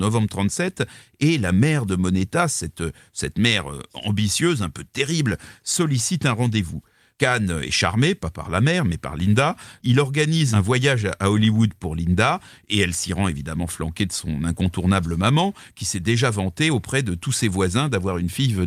novembre 37, et la mère de Moneta, cette, cette mère euh, ambitieuse, un peu terrible, sollicite un rendez-vous. Khan est charmé, pas par la mère, mais par Linda. Il organise un voyage à Hollywood pour Linda, et elle s'y rend évidemment flanquée de son incontournable maman, qui s'est déjà vantée auprès de tous ses voisins d'avoir une fille